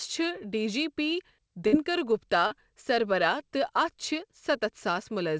چھ D G P, Dinkar Gupta سربراہ تہٕ اتھ چھِ ستتھ ساس ملٲزم